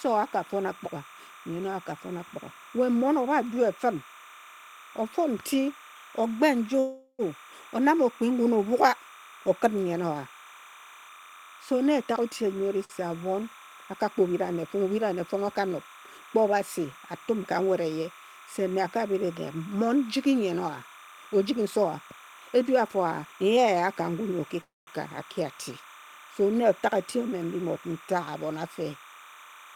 o a aka fon akpugha. De abhon amire asemi bhiji, a maghe obhi eyim. A khin ejare akat nji ase abho na nyen abho. Mmon atama nse ayura, nji tat nse sa a ka fon akpugha, nyen aka fon akpugha, we mon obha du efi m, ofon nti, o gbe nju, o nam okpi ngun obhugha, okhin nyen oa. So na otag eti o me ori se, abhon aka kpo bhiri ane fong. Obhira ane fong o ka nobh. Kpe Obhasi atum ka nwet eye se nne a ka bhiri nne a mon jighi nyen o a. Ojighi nse oa, edu a fo a, nya eya ka ngun nyi oki khit a ki ati. So na otag eti ome mmo ntag abhon afe.